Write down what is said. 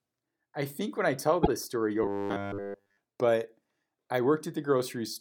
I think when I tell this story, you'll remember it. But I worked at the grocery